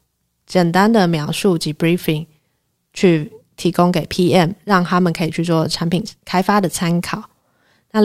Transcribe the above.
简单的描述及 briefing，去提供给 PM，让他们可以去做产品开发的参考。那